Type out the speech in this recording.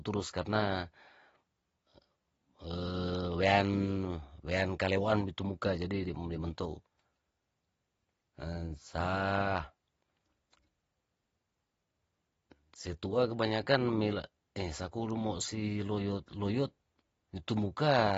turus karna wean wean kalewoan di tumuka jadi dimen dimentu' an saa setua kebanyakan meila eh sakulu mo si loyot loyot nitumuka